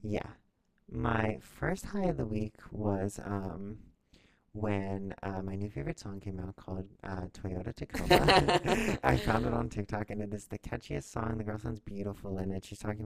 yeah my first high of the week was um when uh, my new favorite song came out called uh, Toyota Tacoma. I found it on TikTok and it is the catchiest song. The girl sounds beautiful in it. She's talking